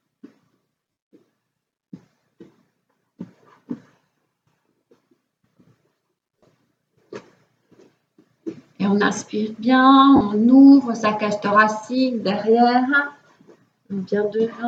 on inspire bien, on ouvre sa cage thoracique derrière. On vient devant